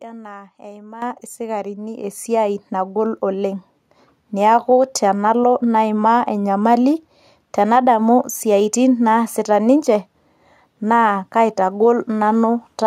enaa eimaa isikarini esiai nagol oleng'. Neeku tenalo naimaa enyamali, nadamu isiaitin naasita ninche naa kaitagol nanu